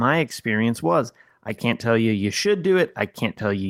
my experience was. I can't tell you you should do it. I can't tell you